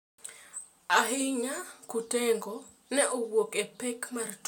Ahinya kutego ne owuok e pek mar